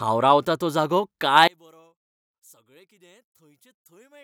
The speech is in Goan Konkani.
हांव रावता तो जागो काय बरो. सगळें कितें थंयचे थंय